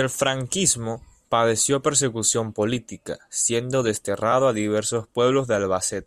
el franquismo padeció persecución política, siendo desterrado a diversos pueblos de Albacete.